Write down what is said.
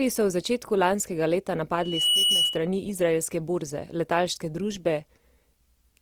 so v začetku lanskega leta napadli spletne strani izraelske borze, letalske družbe